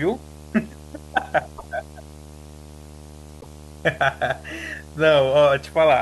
viu? Não, ó, te falar.